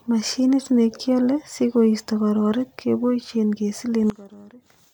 Mashinit nekiole sikoisto kororik keboishen kesilen kororik.